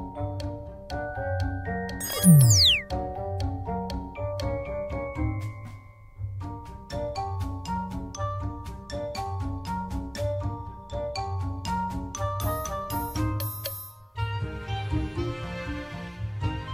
Mm-hmm.